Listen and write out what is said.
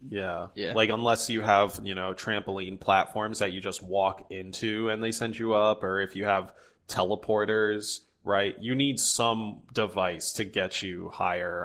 yeah. Yeah. Like unless you have, you know, trampoline platforms that you just walk into and they send you up, or if you have teleporters, right? You need some device to get you higher